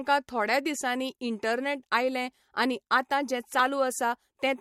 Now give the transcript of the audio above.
तांकां थोड्या दिसांनी इंटरनेट आयलें आनी आतां जें चालू आसा तें